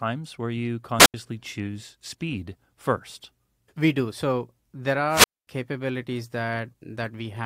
times where you consciously choose speed first we do so there are capabilities that that we